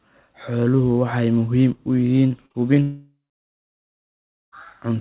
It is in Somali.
Xooluhu waxay muhiim u yihiin hubinta